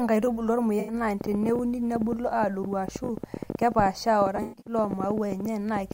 nkaitubulu ormuya naa teneuni nebulu aaadoru ashuu kepaashaa oranki loo maua enye naa